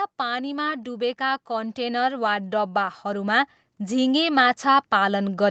पानीमा डुबेका कन्टेनर वा डब्बाहरूमा झिँगे माछा पालन गरिन्छ।